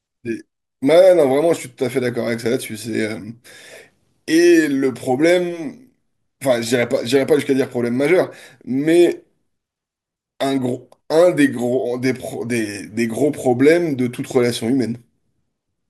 Et- Ouais, non, vraiment, je suis tout à fait d'accord avec ça là-dessus. C'est, euh, Et le problème, enfin, je dirais pas, je dirais pas jusqu'à dire problème majeur, mais un gros, un des gros, des, pro- des, des gros problèmes de toute relation humaine.